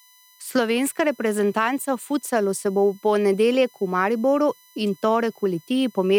Slovenska reprezentanca v futsalu se bo v ponedeljek v Mariboru in torek v Litiji